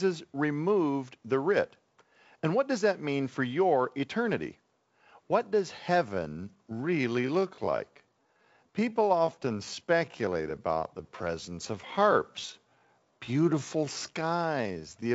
removed the writ? And what does that mean for your eternity? What does heaven really look like? People often speculate about the presence of harps, beautiful skies, the